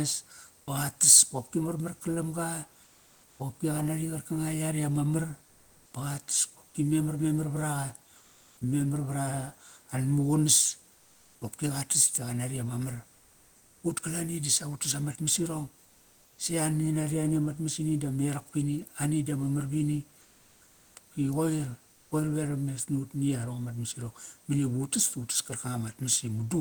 ba qa tas ba qopki marmar kalam ga. Ba qopki qa nari qarkanga a yar i ama mar. Ba qa tas qopki memar memar vra qa. Ba memar var a nan maqunas. Qopki qa tas ta qanari ama mar, ut kalani disa utas amat mas irong, si ani nare, ani amat mas ini di amerak pini, ani di ama mar vini. Kopki qoir, qoir verames nut mat yarong amat mas irong. Mani vu tas tu tas karkanga mat mas i madu.